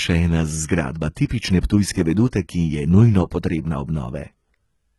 še ena zgradba tipične ptujske vedute, ki je nujno potrebna obnove.